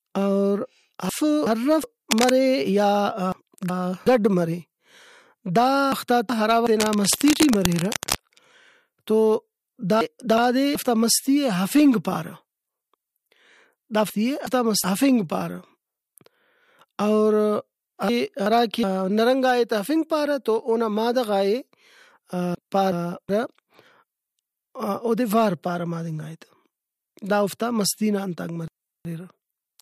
اور ہرف مرے یا گڈ مرے دا ہرا وختا تینا مستی ٹی مریرہ تو دادے دافتا مستی ہفنگ پارہ دافتا مستی ئے ہفنگ پارہ اور ہراکہ نرنگا ئے تہ ہفنگ پارہ تو اونا مادہ غائے پارہ اودے وار پارہ مادہ ئنگائے تہ دا اوفتا مستی نا انتاک مریرہ۔